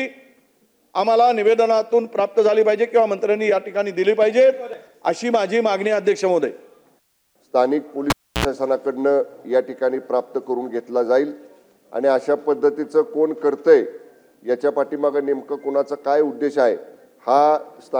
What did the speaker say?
आम्हाला निवेदनातून प्राप्त झाली पाहिजे किंवा मंत्र्यांनी या ठिकाणी दिली पाहिजे अशी माझी मागणी अध्यक्ष महोदय स्थानिक पोलीस प्रशासनाकडनं या ठिकाणी प्राप्त करून घेतला जाईल आणि अशा पद्धतीचं कोण करतंय याच्या पाठीमागं नेमकं कोणाचा काय उद्देश आहे हा